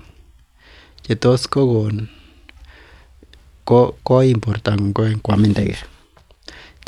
che tos kokon koim porto ng'ung' koamin teket.